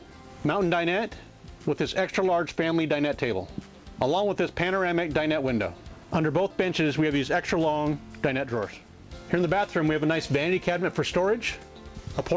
Mountain dinette with this extra large family dinette table, along with this panoramic dinette window. Under both benches, we have these extra long dinette drawers. Here in the bathroom, we have a nice vanity cabinet for storage, a